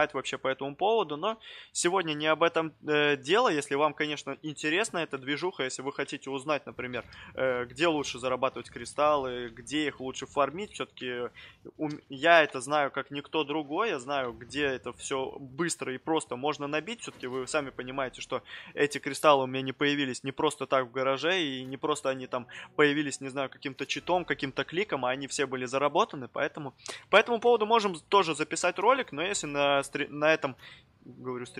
вообще по этому поводу, но сегодня не об этом э, дело. Если вам, конечно, интересна эта движуха, если вы хотите узнать, например, э, где лучше зарабатывать кристаллы, где их лучше фармить, все-таки э, ум... я это знаю как никто другой, я знаю, где это все быстро и просто можно набить. Все-таки вы сами понимаете, что эти кристаллы у меня не появились не просто так в гараже, и не просто они там появились, не знаю, каким-то читом, каким-то кликом, а они все были заработаны, поэтому по этому поводу можем тоже записать ролик, но если на, стри... на этом говорю,